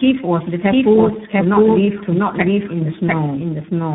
the thief was careful to not leave his tracks in the snow